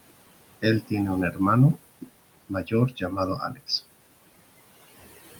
Él tiene un hermano mayor llamado Alex.